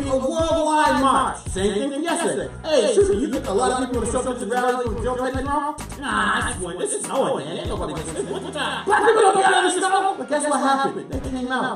being a worldwide march. Same thing for yesterday. Hey, truthfully, you think a lot of people are gonna show up to this rally from Joe Petty tomorrow? Nah, I It's snowing, man. Ain't nobody gonna. It's wintertime. Black people don't be out in the snow. But guess what happened? They came